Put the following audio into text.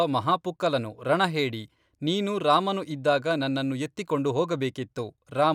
ಮಹಾಪುಕ್ಕಲನು, ರಣಹೇಡಿ, ನೀನು ರಾಮನು ಇದ್ದಾಗ ನನ್ನನ್ನು ಎತ್ತಿಕೊಂಡು ಹೋಗಬೇಕಿತ್ತು,